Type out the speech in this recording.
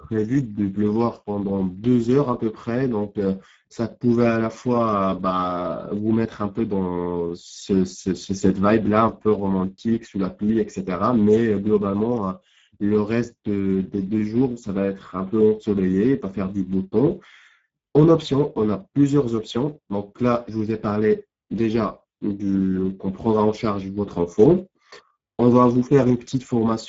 prévu de pleuvoir pendant deux heures à peu près. Donc, euh, ça pouvait à la fois euh, bah, vous mettre un peu dans ce- ce- ce- cette vibe-là, un peu romantique, sous la pluie, etc. Mais euh, globalement, euh, le reste de- des deux jours, ça va être un peu ensoleillé, il va faire du beau temps. En option, on a plusieurs options. Donc là, je vous ai parlé déjà du qu'on prendra en charge votre enfant. On va vous faire une petite formation.